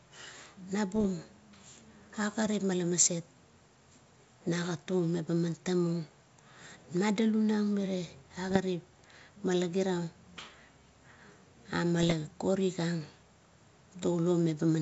nabum agarip tuam maset meba man tamung, ma didirang mirie agarip, malagirang amila korik ang touluo meba man